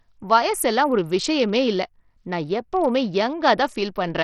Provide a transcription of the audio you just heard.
வயசெல்லாம் ஒரு விஷயமே இல்ல. நான் எப்போவுமே யங்கா தான் ஃபீல் பண்றேன்.